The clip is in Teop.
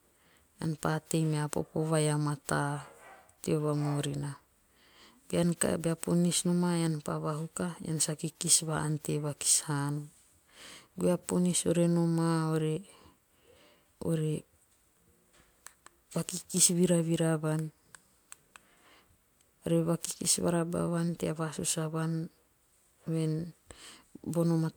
ean pa ante tea tei mea popo vai a mataa teo vamurina. Bean kahi bea ponis nomaa ean pa vahuka. ean sa kikis va ante vakis hanom. Goe a ponis re noa ore vakikis viravira vuan. ore vakikis varoba vuan tea vasusu avuan voen bono